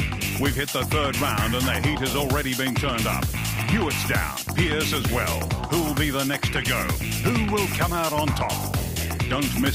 We've hit the third round and the heat has already been turned up. Hewitt's down, Pierce as well. Who'll be the next to go? Who will come out on top? Don't miss